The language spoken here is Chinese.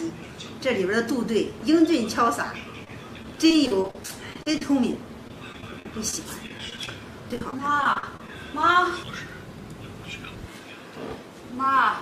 这里边的杜队英俊潇洒，真有，真聪明，真喜欢，真好看。妈，妈。妈，